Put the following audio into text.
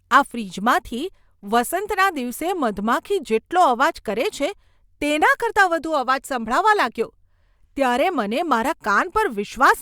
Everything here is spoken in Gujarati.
મારા ફ્રિજમાંથી વસંતના દિવસે મધમાખી જેટલો અવાજ કરે છે, તેના કરતાં વધુ અવાજ સંભળાવા લાગ્યો ત્યારે મને મારા કાન પર વિશ્વાસ